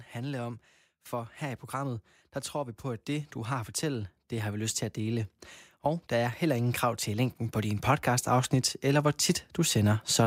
handle om, for her i programmet, der tror vi på, at det, du har at fortælle, det har vi lyst til at dele. Og der er heller ingen krav til linken på din podcast-afsnit, eller hvor tit du sender sådan